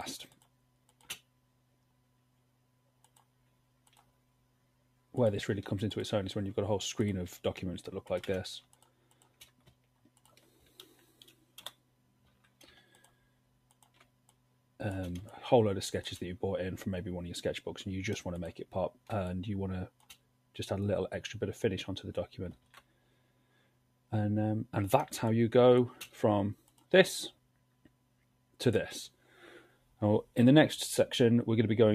fast where this really comes into its own is when you've got a whole screen of documents that look like this um, a whole load of sketches that you brought in from maybe one of your sketchbooks and you just want to make it pop and you want to just add a little extra bit of finish onto the document. And, um, and that's how you go from this to this. Now, in the next section, we're going to be going